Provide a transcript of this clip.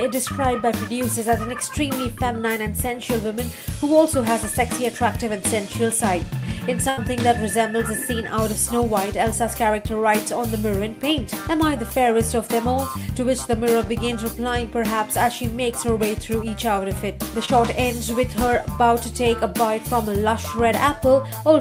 described by producers as an extremely feminine and sensual woman who also has a sexy attraction attractive and sensual side. In something that resembles a scene out of Snow White, Elsa's character writes on the mirror in paint, Am I the fairest of them all? To which the mirror begins replying perhaps as she makes her way through each outfit. of it. The shot ends with her about to take a bite from a lush red apple also